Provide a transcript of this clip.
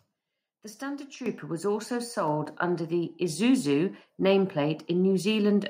The standard Trooper was also sold under the Isuzu nameplate in New Zealand